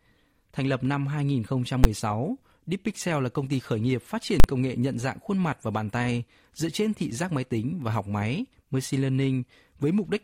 Thành lập năm 2016, Deep Pixel là công ty khởi nghiệp phát triển công nghệ nhận dạng khuôn mặt và bàn tay dựa trên thị giác máy tính và học máy machine learning với mục đích